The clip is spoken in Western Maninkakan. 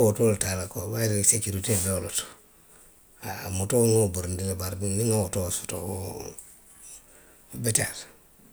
otoo le taa la ko bayiri sekuritee be wo le to, haa. motoo nŋa wo borondi le. bari duŋ niŋ nŋa otoo soto, oo, oo, wo beteyaata., haa